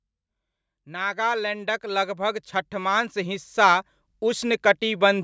नागालैंडक लगभग छठमान्श हिस्सा उष्णकटिबंधीय